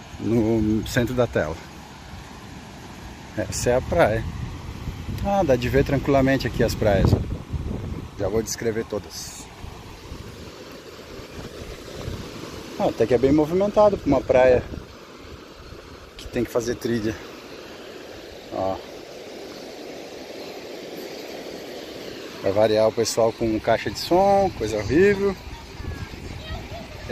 no centro da tela. Essa é a praia. Ah, dá de ver tranquilamente aqui as praias. Já vou descrever todas. Ah, até que é bem movimentado para uma praia tem que fazer trilha. Ó. Vai variar o pessoal com caixa de som, coisa horrível.